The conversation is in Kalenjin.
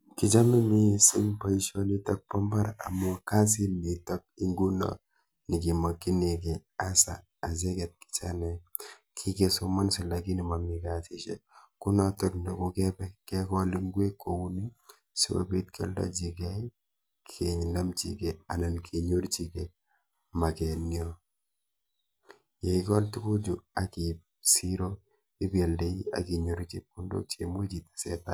Kichome missing boisionitok ba mbar amu kasit nikok inguno nekemakchinigei hasa acheget kichanaek. Kigesomanse lakini mami kasishek, kounotok ne kogebe kegol ingwek kouni sogobit kialdajigei, kenamchigei anan kenyorchigei maget nyo. Ye ikol tuguchu akiib siro ibialdei akinyoru chepkondok cheimuch itesetai